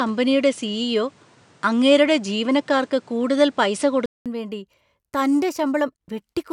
കമ്പനിയുടെ സി.ഇ.ഒ. അങ്ങേരുടെ ജീവനക്കാർക്ക് കൂടുതൽ പൈസ കൊടുക്കാൻ വേണ്ടി തന്‍റെ ശമ്പളം വെട്ടിക്കുറച്ചത്രേ!